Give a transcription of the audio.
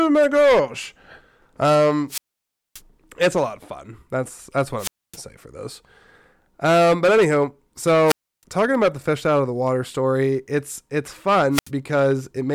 my gosh, um, it's a lot of fun. That's that's what say for this. Um, but anyhow, so talking about the fish out of the water story, it's it's fun because it